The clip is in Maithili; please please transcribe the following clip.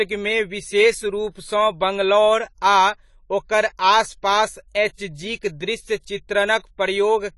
वर्गमे विशेष रूपसँ बंगलौर आ ओकर आसपास एचजीक दृश्य चित्रणक प्रयोग